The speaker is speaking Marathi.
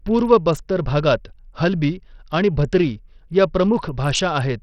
पूर्व बस्तर भागात हल्बी आणि भतरी या प्रमुख भाषा आहेत.